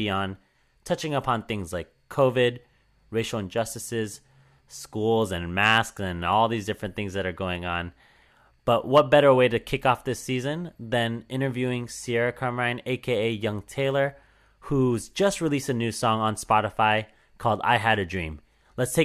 beyond, touching upon things like COVID, racial injustices, schools, and masks, and all these different things that are going on. But what better way to kick off this season than interviewing Sierra Carmine, aka Young Taylor, who's just released a new song on Spotify called I Had a Dream. Let's take